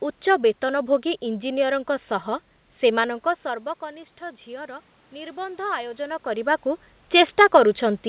ଉଚ୍ଚ ବେତନଭୋଗୀ ଇଞ୍ଜିନିୟରଙ୍କ ସହ, ସେମାନଙ୍କ ସର୍ବକନିଷ୍ଠ ଝିଅର ନିର୍ବନ୍ଧ ଆୟୋଜନ କରିବାକୁ ଚେଷ୍ଟା କରୁଛନ୍ତି